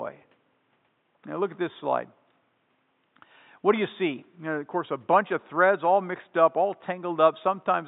Now, look at this slide. What do you see? You know, of course, a bunch of threads all mixed up, all tangled up. Sometimes